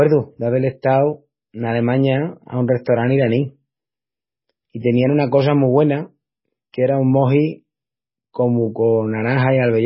recuerdu d'avel estau en Alemaña a un restorán iraní. I tenián una cosa mu güena qu'era un moji comu con naranja i